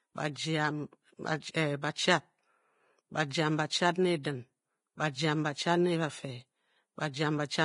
bajam bachad. bajam bachad ne edin. bajam bachad ne bife. bajam bachad